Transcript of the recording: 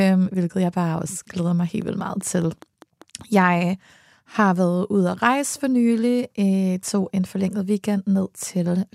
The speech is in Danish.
øh, hvilket jeg bare også glæder mig helt vildt meget til. Jeg har været ude at rejse for nylig, øh, tog en forlænget weekend ned til